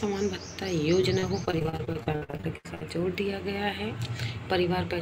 समान भत्ता योजना को परिवार पहचान पत्र के साथ जोड़ दिया गया है परिवार